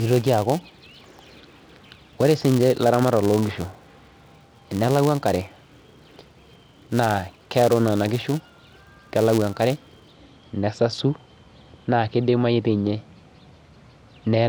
neitoki aaku ore siininche ilaramatak loonkishu tenelau enkare nesasu naa keidimayu doi ninye neye